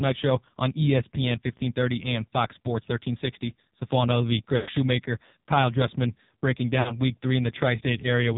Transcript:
Tonight Show on ESPN 1530 and Fox Sports 1360. Safwan Alvi, Greg Shoemaker, Kyle Dressman breaking down week three in the tri state area. We